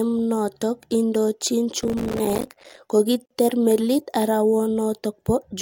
emonotok indochin Chumneek kokiter meliit arawanotok po.